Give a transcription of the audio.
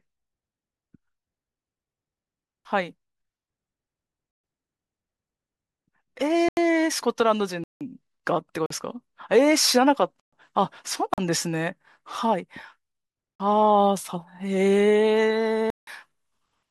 はい。えー、スコットランド人がってことですかえー、知らなかった。あ、そうなんですね。はい。ああ、さ、へえ。